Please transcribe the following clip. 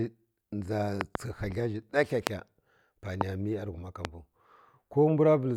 nza tsǝghǝ hagla zhi ɗaklak kla pa mi ˈyarughumu ko mbwura vǝlǝ